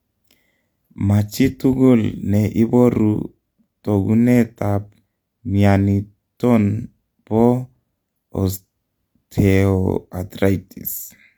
ma chitugul ne iboru togunet ab mianiton bo osteoathritis